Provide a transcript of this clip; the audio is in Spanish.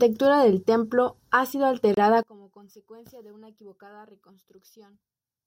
arquitectura del templo ha sido alterada como consecuencia de una equivocada reconstrucción.